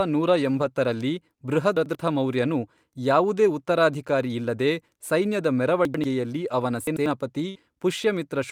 ನೂರಾ ಎಂಬತ್ತರಲ್ಲಿ, ಬೃಹದ್ರಥ ಮೌರ್ಯನು, ಯಾವುದೇ ಉತ್ತರಾಧಿಕಾರಿ ಇಲ್ಲದೆ, ಸೈನ್ಯದ ಮೆರವಣಿಗೆಯಲ್ಲಿ ಅವನ ಸೇನಾಪತಿ ಪುಷ್ಯಮಿತ್ರ